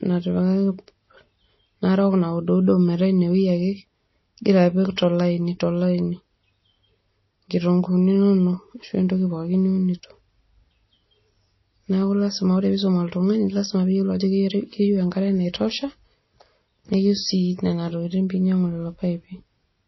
enatipikaki narok nauduudo enewoi ake igira apik tolaini, nkitunguunu inonok ashu entoki pookin, neaku ore peisum oltung'ani keyiolo ajo keeta enkare naitosha neyieu sii nona tokitin peinyang'u.